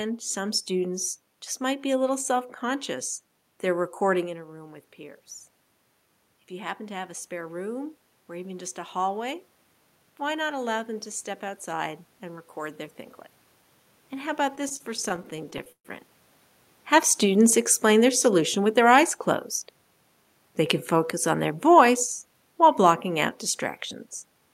some students just might be a little self conscious they're recording in a room with peers. If you happen to have a spare room or even just a hallway, why not allow them to step outside and record their thinklet? And how about this for something different? Have students explain their solution with their eyes closed. They can focus on their voice while blocking out distractions.